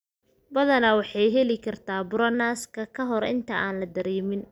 Badanaa, waxay heli kartaa buro naaska ka hor inta aan la dareemin.